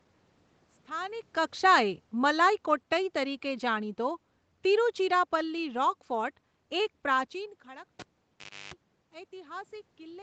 સ્થાનિક કક્ષાએ મલાઇકોટ્ટઈ તરીકે જાણીતો તિરુચિરાપલ્લી રૉકફોર્ટ એક પ્રાચીન ખડક ઐતિહાસિક